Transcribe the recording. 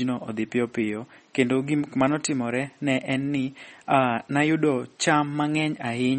odhi piyopiyo kendo gimanotimore ne en ni nayudo cham mang'eny ahinya